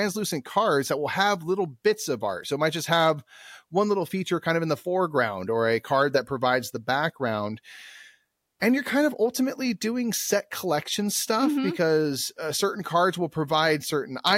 translucent cards that will have little bits of art. So it might just have one little feature kind of in the foreground or a card that provides the background. And you're kind of ultimately doing set collection stuff mm-hmm. because uh, certain cards will provide certain